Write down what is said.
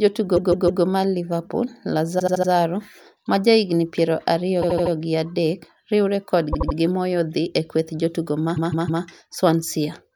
jotugo mar Liverpool, Lazaro , maja higni piero ariyo gi adek ,riwre kodgi moyo dhi e kweth jotugo ma Swansea